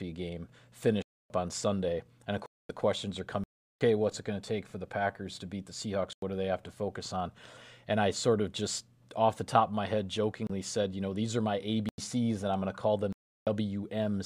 game finished up on Sunday. And of the questions are coming okay, what's it going to take for the Packers to beat the Seahawks? What do they have to focus on? And I sort of just off the top of my head jokingly said, you know, these are my ABCs and I'm going to call them WMCs